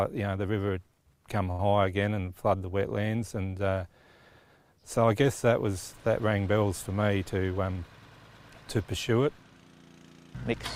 you know, the river had come high again and flood the wetlands. And uh, so I guess that was, that rang bells for me to, um, to pursue it. Nick